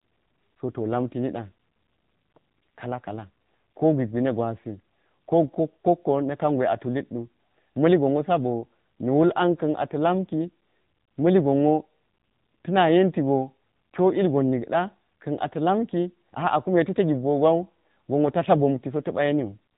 so tu lamti niɗa, ka̱la̱ ka̱la̱ ko gwaigwai na̱ gwasi, kokko na̱ ka̱ngwa̱i a tulit wu, ma̱li gonwo sabo na wul an ka̱n ata̱ lamki ma̱li gonwo ta̱na̱ yentigo kiyo ilgon nikɗa ka̱n ata̱ lamki, a'a, kune tate gibbo gwa̱wu ta̱ dla bomtiso ta̱ba̱ yeniu,